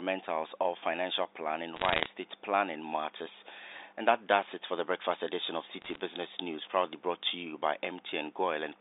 Fundamentals of Financial Planning Why Estate Planning Matters. And that does it for the breakfast edition of Citi Business News, proudly brought to you by MTN Goil and